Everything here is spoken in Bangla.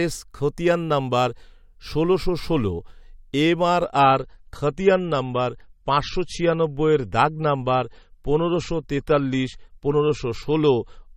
আরএস খতিয়ান নাম্বার ষোলশো ষোল, এমআরআর খতিয়ান নাম্বার পাঁচশো ছিয়ানব্বইয়ের দাগ নাম্বার পনেরোশো তেতাল্লিশ, পনেরোশো ষোল